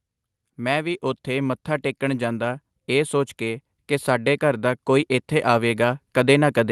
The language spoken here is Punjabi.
ਮੈਂ ਵੀ ਉੱਥੇ ਮੱਥਾ ਟੇਕਣ ਜਾਂਦਾ ਇਹ ਸੋਚ ਕੇ ਕਿ ਸਾਡੇ ਘਰ ਦਾ ਕੋਈ ਇੱਥੇ ਆਵੇਗਾ ਕਦੇ ਨਾ ਕਦੇ.